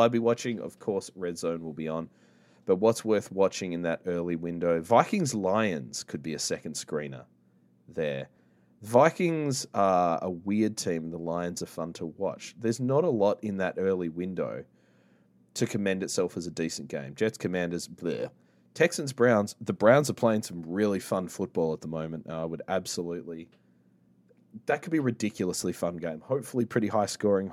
I be watching? Of course, Red Zone will be on. But what's worth watching in that early window? Vikings Lions could be a second screener there. Vikings are a weird team. The Lions are fun to watch. There's not a lot in that early window to commend itself as a decent game. Jets, Commanders, bleh. Texans, Browns. The Browns are playing some really fun football at the moment. I would absolutely. That could be a ridiculously fun game. Hopefully, pretty high scoring.